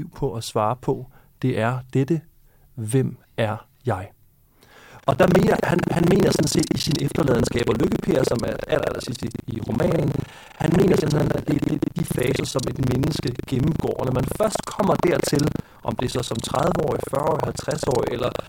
liv på at svare på, det er dette, hvem er jeg? Og der mener, han, han mener sådan set i sin efterladenskab og lykkepære, som er aller, aller i, i romanen, han mener simpelthen, at det er det, de faser, som et menneske gennemgår. Og når man først kommer dertil, om det er så som 30-årig, 40-årig, 50-årig, eller